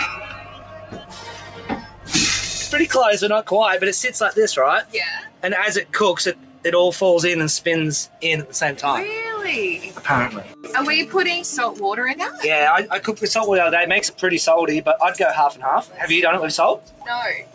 pretty close, but not quite. But it sits like this, right? Yeah. And as it cooks, it, it all falls in and spins in at the same time. Really? Apparently. Are we putting salt water in that? Yeah, I, I cooked with salt water the other day. It makes it pretty salty, but I'd go half and half. Have you done it with salt? No, I've